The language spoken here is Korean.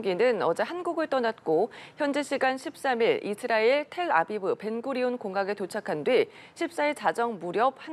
수송기는 어제 한국을 떠났고 현재 시간 13일 이스라엘 텔아비브 벤구리온 공항에 도착한 뒤 14일 자정 무렵